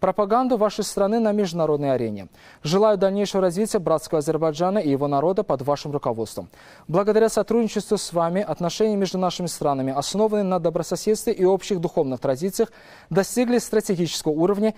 пропаганду вашей страны на международной арене. Желаю дальнейшего развития братского Азербайджана и его народа под вашим руководством. Благодаря сотрудничеству с вами отношения между нашими странами, основанные на добрососедстве и общих духовных традициях, достигли стратегического уровня